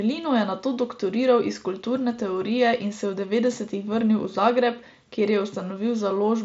Berlinu je nato doktoriral iz kulturne teorije in se v devetdesetih vrnil v Zagreb, kjer je ustanovil založbo